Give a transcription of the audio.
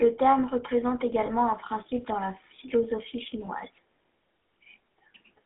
Le terme représente également un principe dans la philosophie chinoise.